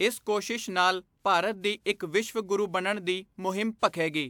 ਇਸ ਕੋਸ਼ਿਸ਼ ਨਾਲ ਭਾਰਤ ਦੀ ਇੱਕ ਵਿਸ਼ਵ ਗੁਰੂ ਬਣਨ ਦੀ ਮੁਹਿੰਮ ਭਖੇਗੀ।